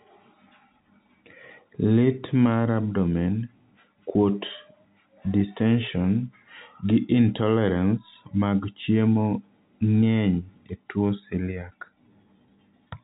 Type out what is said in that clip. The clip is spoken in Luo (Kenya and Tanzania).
lit mar abdomen, kuot(distention),gi intolerance mag chiemo ng'eny e tuwo celiac